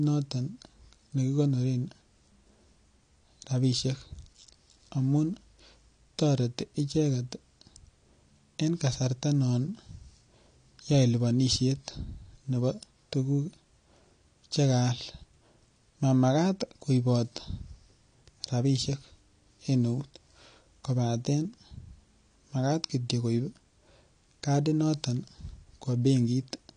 noton nekikonoren rabisiek amun toreti icheget en kasarta non yoe lipanisiet nebo tuguk Che kaal Mamagat koibot rabisiek en eut kobaten Magat Kityo koibot kadinato kwo benkit